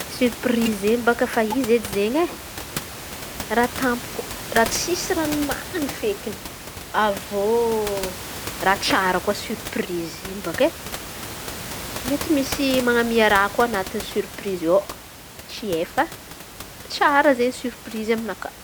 Sirprize eny mbaka efa izy edy eny e raha tampoko raha tsisy raha nomana feky. Avy eo misy raha tsara koa sirprise mety misy man̈amia raha koa anatiny sirprize ao tsy efa; tsara izen̈y sirprize aminakà.